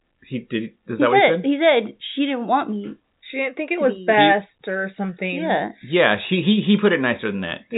He did. Is he that said, what he said? He said, she didn't want me she didn't think it was best or something. Yeah. Yeah, she he he put it nicer than that.